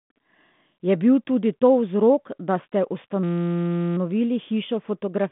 Je bil tudi to vzrok, da ste ustanovili Hišo fotografije?